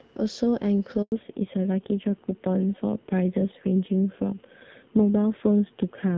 also enclosed is a lucky draw coupon for prizes ranging from mobile phones to cars